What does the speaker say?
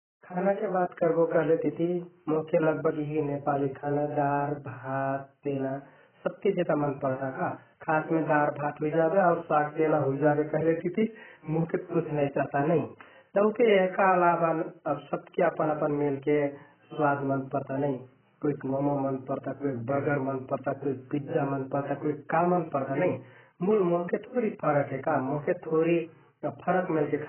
खानाके बात करबो कहलेतिति मोहके लगभग यिहि नेपाली खाना दार, भात, तेना सबति जेदा मन परता का । खासमे दार, भात हुइजाबे आउ साग तेना हुइजाबे कहलेतिति मोहकेत कुछ नाइ चहता नै तभुफे यहका अलाबा अब सबके अपन अपन मेलके स्वाद मन परता नै । कुइक म:म मन परता, कुइक बर्गर मन परता, कुइक पिज्जा मन परता, कुइक का मन परता नै मुल मोहके थोरि फरक हे का, मोहके थोरि फरक मेलके